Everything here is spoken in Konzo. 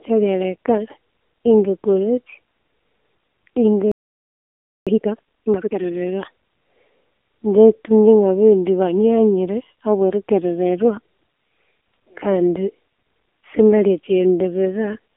echalyaleka ingakolachi? Ingahika ingabiri kerererwa beithu ingibya inabiri bugha indi banyighanyire ahabweri kerererwa kandi singalya kighenderera